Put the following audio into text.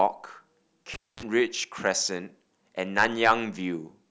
Walk Kent Ridge Crescent and Nanyang View